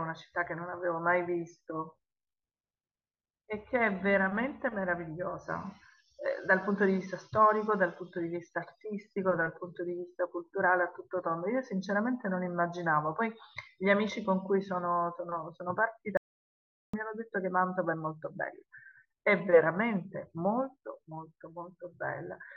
una città che non avevo mai visto e che è veramente meravigliosa, eh, dal punto di vista storico, dal punto di vista artistico, dal punto di vista culturale a tutto tondo. Io sinceramente non immaginavo. Poi gli amici con cui sono, sono- sono partita mi hanno detto che Mantova è molto bella. È veramente molto, molto, molto bella.